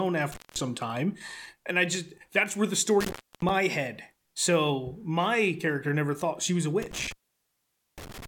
own after some time. And I just, that's where the story my head. So my character never thought she was a